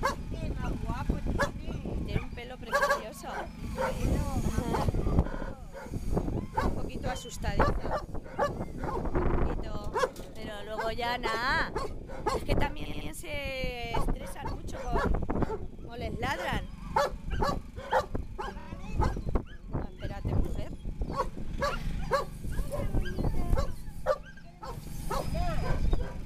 Qué guapo tiene. Tiene un pelo precioso. Un poquito asustadito Un poquito. Pero luego ya nada. Es que también se estresan mucho con, o les ladran.